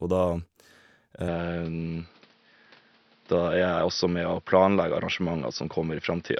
Og da da er jeg også med og planlegger arrangementer som kommer i fremtiden.